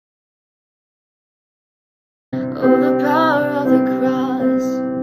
Oh, the power of the cross,